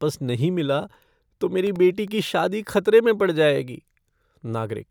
वापस नहीं मिला तो मेरी बेटी की शादी खतरे में पड़ जाएगी। नागरिक